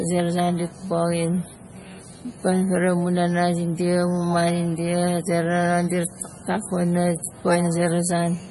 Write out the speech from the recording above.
a zera zan dit poxin pana zera fa nana zindia amu mama zindia a zera non dit taktak wana dit poxin a zera zan